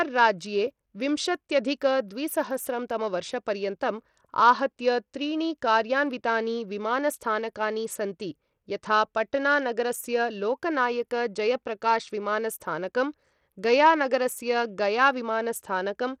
राज्ये विंशत्यधिक द्विसहस्रं तमवर्षपर्यन्तम् आहत्य त्रीणि कार्यान्वितानि विमानस्थानकानि सन्ति यथा पटना नगरस्य लोकनायक जयप्रकाश विमानस्थानकं, गया नगरस्य गया विमानस्थानकं,